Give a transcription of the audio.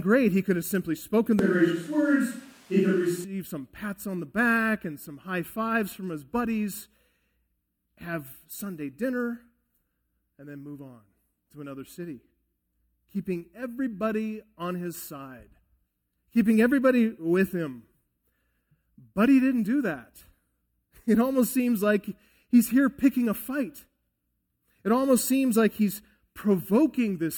great. He could have simply spoken the gracious words. He could receive some pats on the back and some high fives from his buddies, have Sunday dinner, and then move on to another city, keeping everybody on his side, keeping everybody with him. But he didn't do that. It almost seems like he's here picking a fight. It almost seems like he's provoking this